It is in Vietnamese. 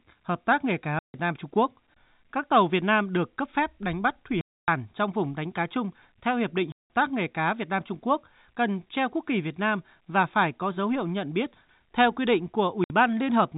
Hợp tác Nghề cá Việt Nam Trung Quốc. Các tàu Việt Nam được cấp phép đánh bắt thủy sản trong vùng đánh cá chung theo Hiệp định tác Nghề cá Việt Nam Trung Quốc cần treo quốc kỳ Việt Nam và phải có dấu hiệu nhận biết theo quy định của Ủy ban Liên hợp